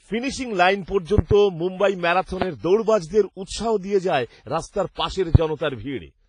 Finishing line পর্যন্ত মুম্বাই ম্যারাথনের দৌড়বাজদের উৎসাহ দিয়ে যায় রাস্তার পাশের জনতার ভিড়।